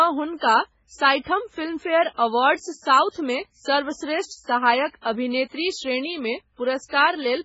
हुनका साठिम Filmfare awards साउथमे सर्वश्रेष्ठ सहायक अभिनेत्री श्रेणीमे पुरस्कार लेल